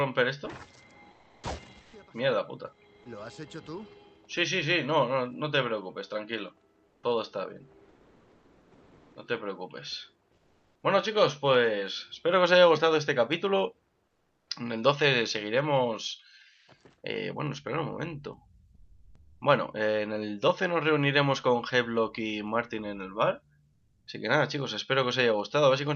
romper esto. Mierda, puta. ¿Lo has hecho tú? Sí, sí, sí. No, no, no te preocupes, tranquilo. Todo está bien. No te preocupes. Bueno chicos, pues espero que os haya gustado este capítulo. En el 12 seguiremos... Eh, bueno, espera un momento. Bueno, eh, en el 12 nos reuniremos con Heblock y Martin en el bar. Así que nada chicos, espero que os haya gustado. A ver si